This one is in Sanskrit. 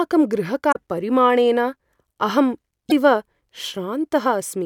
गृहकार्यस्य परिमाणेन अहं ईषदिव श्रान्तः अस्मि।